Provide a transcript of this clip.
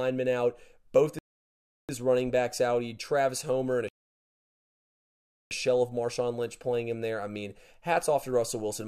linemen out, both his running backs out. He had Travis Homer and a shell of Marshawn Lynch playing him there. I mean, hats off to Russell Wilson. In